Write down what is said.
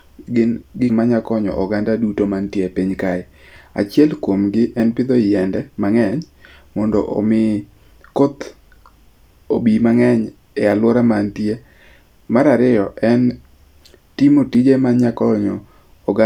gin gik manyakonyo oganda duto mantie e piny kae. Achiel kuomgi en pidho yiende mang'eny mondo omi koth obi mang'eny e alwora mantie. Marariyo, en timo tije manyakonyo